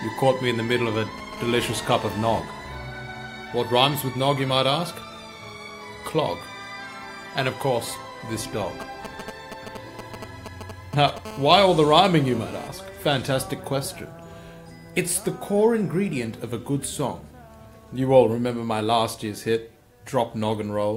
You caught me in the middle of a delicious cup of nog. What rhymes with nog, you might ask? Clog. And of course, this dog. Now, why all the rhyming, you might ask? Fantastic question. It's the core ingredient of a good song. You all remember my last year's hit, Drop Nog and Roll?